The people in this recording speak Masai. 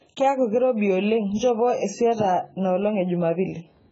kiaku kirobi oleng njopo eswerta nolong ejumapili